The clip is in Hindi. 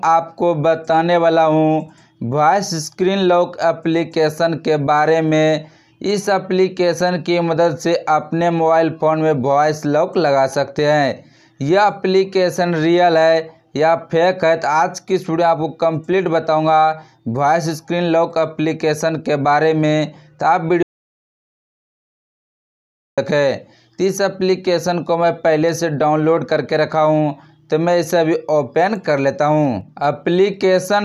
आपको बताने वाला हूँ वॉइस स्क्रीन लॉक एप्लीकेशन के बारे में इस एप्लीकेशन की मदद से अपने मोबाइल फ़ोन में वॉइस लॉक लगा सकते हैं यह एप्लीकेशन रियल है या फेक है तो आज की वीडियो आपको कंप्लीट बताऊंगा वॉइस स्क्रीन लॉक एप्लीकेशन के बारे में तो आप वीडियो देखें इस एप्लीकेशन को मैं पहले से डाउनलोड करके रखा हूँ तो मैं इसे अभी ओपन कर लेता हूँ एप्लीकेशन